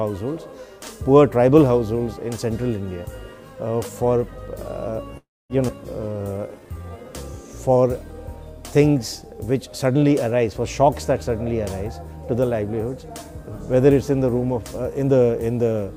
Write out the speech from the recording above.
households, poor tribal households in central India uh, for, you know, for things which suddenly arise, for shocks that suddenly arise to the livelihoods, whether it's in the room of uh, in the in the